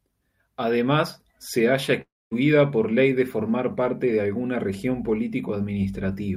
Además, se halla excluida por ley de formar parte de alguna región político-administrativa.